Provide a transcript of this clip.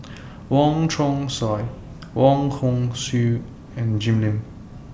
Wong Chong Sai Wong Hong Suen and Jim Lim